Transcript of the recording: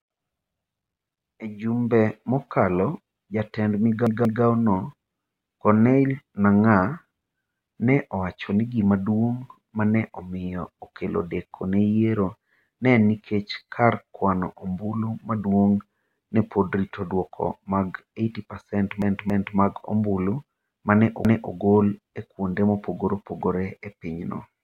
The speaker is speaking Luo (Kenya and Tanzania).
E jumbe mokalo, jatend migawono, Corneille Nangaa, ne owacho ni gima duong ' ma ne omiyo okelo deko ne yiero ne en nikech kar kwano ombulu maduong ' ne pod rito dwoko mag pasent 80 mag ombulu ma ne ogol e kuonde mopogore opogore e pinyno.